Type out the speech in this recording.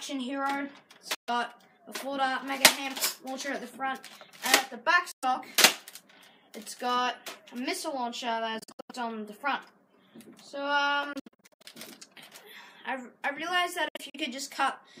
action hero. It's got a four-dart mega hand launcher at the front, and at the back stock, it's got a missile launcher that's clipped on the front. So, um, I, I realized that if you could just cut